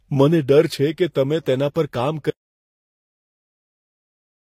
મને ડર છે કે તમે તેના પર કામ